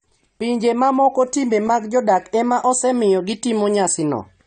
Pinje mamoko timbe mag jodak ema osemiyo gitimo nyasino.